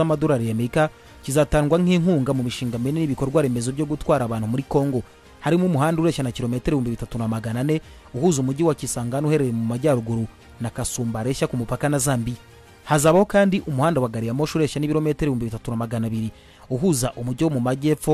z'amadolari y'amerika kizatangwa nk'inkunga mu mishinga minini n'ibikorwa remezo byo gutwara abantu muri congo harimo umuhanda ureshya na kilometero ibihumbi bitatu na magana ane uhuza umujyi wa kisangani uherereye mu majyaruguru na kasumba areshya ku mupaka na zambiya hazabaho kandi umuhanda wa gari ya moshi ureshya n'ibirometero ibihumbi bitatu na magana abiri uhuza umujyi wo mu majyepfo